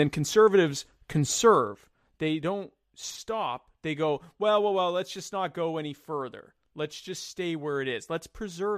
then conservatives conserve. They don't stop. They go, well, well, well, let's just not go any further. Let's just stay where it is. Let's preserve